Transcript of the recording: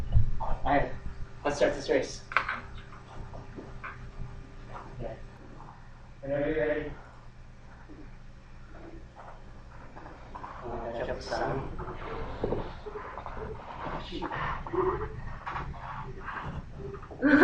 All right, let's start this race. Okay. know you're ready. I'm gonna catch up the sun. Oh, shoot.